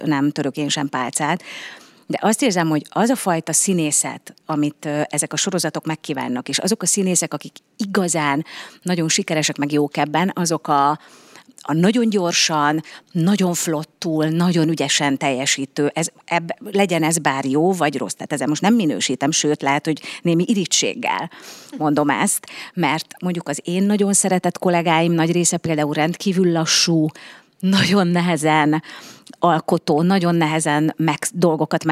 nem török én sem pálcát, de azt érzem, hogy az a fajta színészet, amit ezek a sorozatok megkívánnak, és azok a színészek, akik igazán nagyon sikeresek, meg jók ebben, azok a, a nagyon gyorsan, nagyon flottul, nagyon ügyesen teljesítő, ez, ebb, legyen ez bár jó vagy rossz, tehát ezzel most nem minősítem, sőt lehet, hogy némi irítséggel mondom ezt, mert mondjuk az én nagyon szeretett kollégáim nagy része például rendkívül lassú, nagyon nehezen alkotó, nagyon nehezen meg, dolgokat